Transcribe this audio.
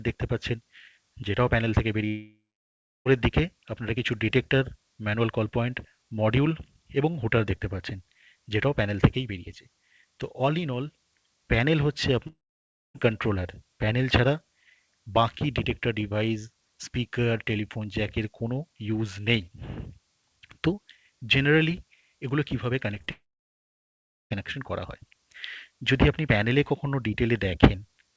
দেখতে পাচ্ছেন যেটাও প্যানেল থেকে বেরিয়েছে ওপরের দিকে আপনারা কিছু detector manual call point module এবং হোটার দেখতে পাচ্ছেন যেটাও প্যানেল থেকেই বেরিয়েছে তো অল ইন অল প্যানেল হচ্ছে আপনার কন্ট্রোলার প্যানেল ছাড়া বাকি ডিটেক্টর ডিভাইস স্পিকার টেলিফোন জ্যাকের কোনো ইউজ নেই তো জেনারেলি এগুলো কিভাবে কানেক্টিভিটি কানেকশন করা হয় যদি আপনি প্যানেলে কখনো ডিটেলে দেখেন